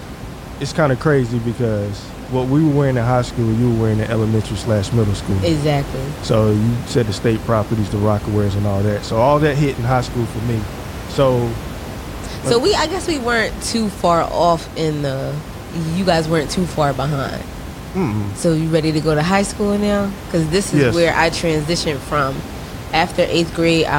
it's kind of crazy because what we were wearing in high school, you were wearing in elementary slash middle school. Exactly. So you said the state properties, the Roc-A-Wears, and all that. So all that hit in high school for me. So, so we, I guess we weren't too far off in the. You guys weren't too far behind. Mm-mm. So you ready to go to high school now? Because this is yes. where I transitioned from. After eighth grade, I